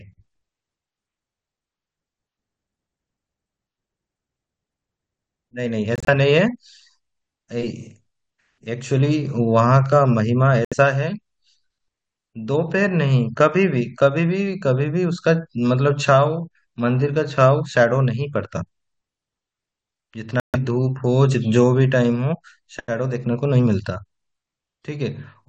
नहीं नहीं ऐसा नहीं है एक्चुअली वहाँ का महिमा ऐसा है दो पैर नहीं कभी भी कभी भी कभी भी उसका मतलब छाव मंदिर का छाव शैडो नहीं पड़ता जितना धूप हो जि- जो भी टाइम हो शैडो देखने को नहीं मिलता ठीक है